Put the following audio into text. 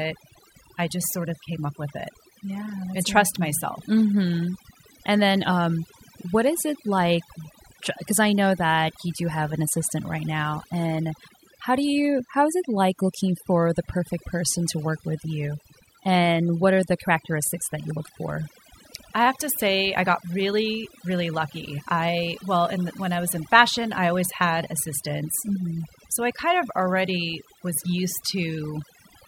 it. I just sort of came up with it. Yeah. and trust myself. Mm-hmm. And then um, what is it like because I know that you do have an assistant right now. And how do you, how is it like looking for the perfect person to work with you? And what are the characteristics that you look for? I have to say, I got really, really lucky. I, well, and when I was in fashion, I always had assistants. Mm-hmm. So I kind of already was used to